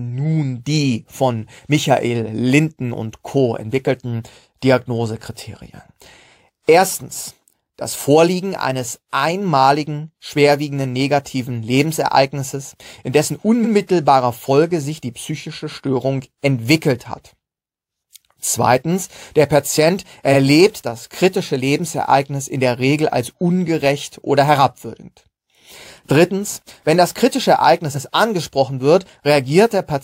nun die von Michael Linden und Co. entwickelten Diagnosekriterien? Erstens, das Vorliegen eines einmaligen, schwerwiegenden negativen Lebensereignisses, in dessen unmittelbarer Folge sich die psychische Störung entwickelt hat. Zweitens, der Patient erlebt das kritische Lebensereignis in der Regel als ungerecht oder herabwürdigend. Drittens, wenn das kritische Ereignis angesprochen wird, reagiert der